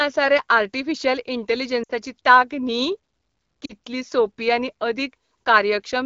आसा रे आर्टिफिशियल इंटॅलिजन्साची तांक न्ही? कितली सोपी आनी अदीक कार्यक्षम